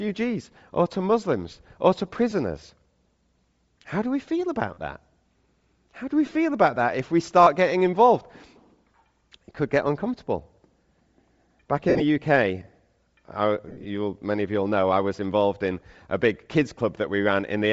refugees, or to Muslims, or to prisoners? How do we feel about that? How do we feel about that if we start getting involved? It could get uncomfortable. Back in the UK, I, many of you will know I was involved in a big kids club that we ran in the